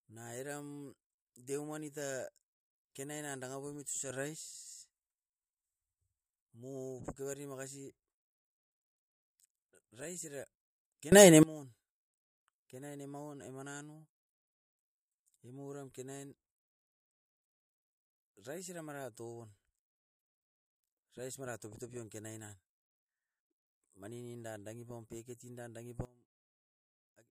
na eram deuman ita kanainan danga poimit usai rais mou bakiwari makasi rais era kenai nimun. Kenai nimaun emanano emuram kenain rais era maratou wan. Rais mara topi topion kenai nan, mani nindan dangi pam peketin dan dangi paum, ai